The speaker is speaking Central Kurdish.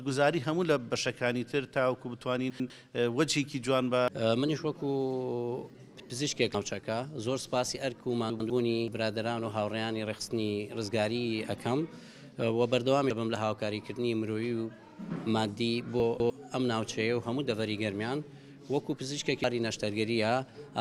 گوزاری هەموو لە بەشەکانی تر تاوکو بتوانین وەچێکی جوان بە منیش وەکو پزیشکێک ناوچەکە زۆر سپاسی ئەرک و ماندووبوونی برادران و هاوڕیانی ڕخستنی ڕزگاری ئەەکەم وە بەردەوامیشە بم لە هاوکاریکردنی مرۆیی و مادی بۆ ئەم ناوچەیە و هەموو دەڤری گەرمیان وەکو پزیشکێکی بواری نەشتەرگەریە